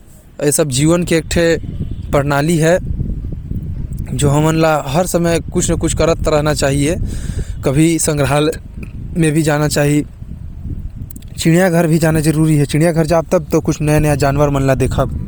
मजा कर सकहु।